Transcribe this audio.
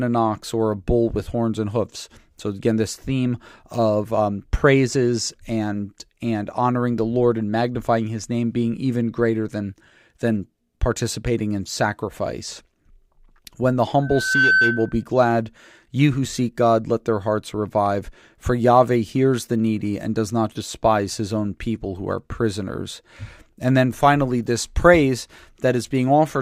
an ox or a bull with horns and hoofs. So again, this theme of um, praises and and honoring the Lord and magnifying His name being even greater than than participating in sacrifice. When the humble see it, they will be glad. You who seek God, let their hearts revive. For Yahweh hears the needy and does not despise his own people who are prisoners. And then finally, this praise that is being offered